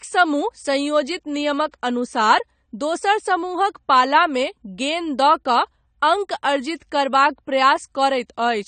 समूह सँयोजित नियमक अनुसार दोसर समूहक पालामे गेन दऽ कऽ अङ्क अर्जित करबाक प्रयास करैत अछि।